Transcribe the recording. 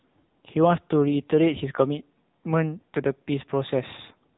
he wants to reiterate his commitment to the peace process